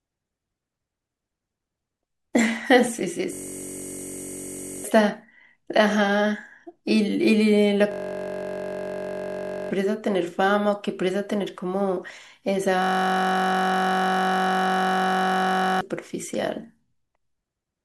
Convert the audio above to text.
Sí, sí, está. Ajá. Y, y lo que presa tener fama o qué presa tener como esa superficial.